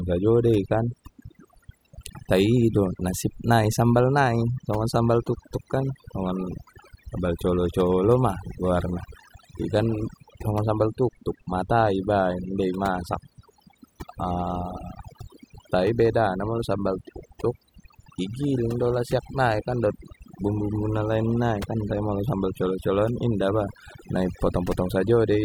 sajo dei kan tai ido na sip nai sambal nai songon sambal tutuk kan songon sambal colo-colo ma goarna i kan songon sambal tuktuk ma tai ibaen inda i masak tai bedana molo sambal tuktuk igiling do lasiaknai kan dot bumbu na lain nai kan tai molo sambal colo-colo on inda ba nai potong potong sajo de